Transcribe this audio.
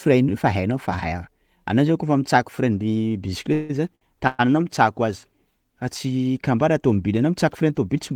frein io fa hainao fa ein! _x000D_ Anao zany kôfa mitsako freinny bisikileta zany tananao mitsako azy! _x000D_ Fa tsy kambaran'ny tomobily anao mitsako frein ny tomoboly tsy